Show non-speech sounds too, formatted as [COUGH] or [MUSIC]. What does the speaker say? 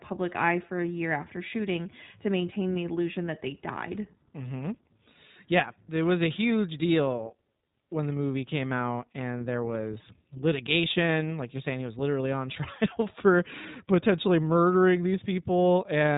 public eye for a year after shooting to maintain the illusion that they died. Mm-hmm. Yeah, there was a huge deal when the movie came out and there was litigation like you're saying he was literally on [LAUGHS] trial for potentially murdering these people and